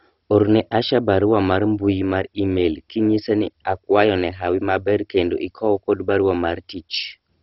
orne Asha barua mar mbui mar email kinyise ni akwayo ne hawi maber kendo ikow kod barua mar tich